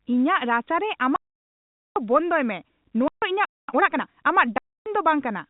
ᱤᱧᱟᱹᱜ ᱨᱟᱪᱟ ᱨᱮ ᱟᱢᱟᱜ ᱫᱚ ᱵᱚᱱᱫᱷᱚᱭ ᱢᱮ ᱾ ᱱᱚᱶᱟ ᱫᱚ ᱤᱧᱟᱹᱜ ᱚᱲᱟᱜ ᱠᱟᱱᱟ, ᱟᱢᱟᱜ ᱰᱟᱥᱴᱵᱤᱱ ᱫᱚ ᱵᱟᱝ ᱠᱟᱱᱟ